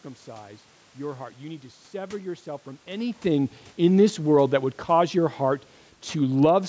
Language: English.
circumcise your heart. You need to sever yourself from anything in this world that would cause your heart to love